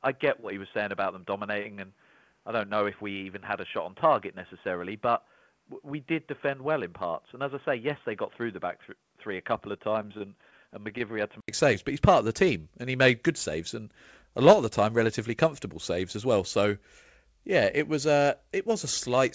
I get what he was saying about them dominating, and I don't know if we even had a shot on target necessarily, but we did defend well in parts. And as I say, yes, they got through the back th- three a couple of times, and, and MacGillivray had to make saves, but he's part of the team, and he made good saves, and a lot of the time, relatively comfortable saves as well. So, yeah, it was a it was a slight